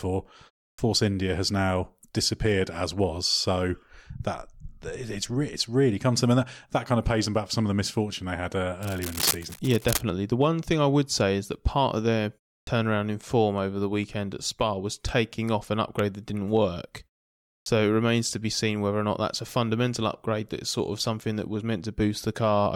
before. Force India has now disappeared as was, so that it's re- it's really come to them, and that, that kind of pays them back for some of the misfortune they had uh, earlier in the season. Yeah, definitely. The one thing I would say is that part of their turnaround in form over the weekend at Spa was taking off an upgrade that didn't work. So it remains to be seen whether or not that's a fundamental upgrade that's sort of something that was meant to boost the car